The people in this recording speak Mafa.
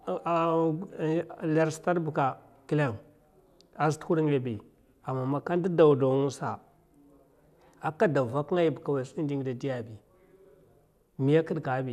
ler chew sa miya